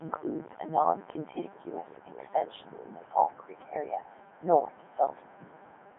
includes a non-contiguous extension in the Fall Creek area north of Felton.